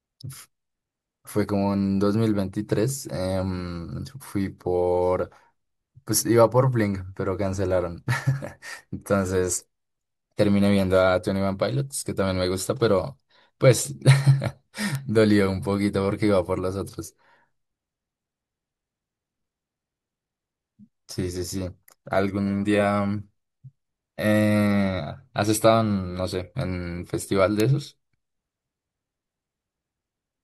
Fue como en 2023. em, fui por, pues iba por Blink, pero cancelaron. Entonces terminé viendo a 21 Pilots, que también me gusta, pero pues dolió un poquito porque iba por los otros. Sí, sí, sí. ¿Algún día em, eh, has estado en, no sé, en festival de esos?